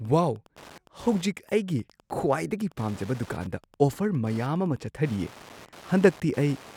ꯋꯥꯎ! ꯍꯧꯖꯤꯛ ꯑꯩꯒꯤ ꯈ꯭ꯋꯥꯏꯗꯒꯤ ꯄꯥꯝꯖꯕ ꯗꯨꯀꯥꯟꯗ ꯑꯣꯐꯔ ꯃꯌꯥꯝ ꯑꯃ ꯆꯠꯊꯔꯤꯌꯦ꯫ ꯍꯟꯗꯛꯇꯤ ꯑꯩ